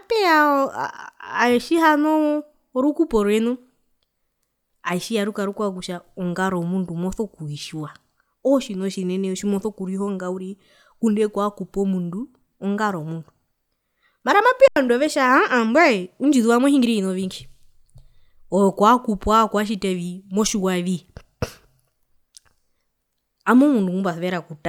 mapeya aaa atjihana orukupo rwenu atjiyaruka rukwao kutja ongaro yomundu moso kwitjiwa ootjina otjinene tjimoso kurihonga uriri ngundee kwakupa omundu ongaro yomundu mara mapeya ovandu avetja aa mbwae undjizuva mohingire ovina ovingi ove kwakupwa kwatjitavi motjiwavii ami omundu ngumbasuvera okutaa